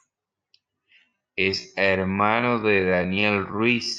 Es hermano de Daniel Ruiz